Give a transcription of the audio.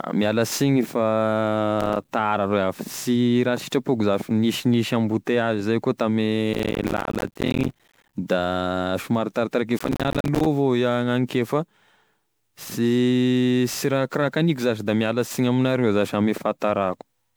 Miala signy fa tara rô iaho fa sy raha sitrapoko zany fa nisinisy amboteazy koa tame lala tegny da somary taratara kely, efa niala aloha avao iaho agnanike fa sy sy ka raha kagniko zash da miala signy amignareo zash ame fahatarako.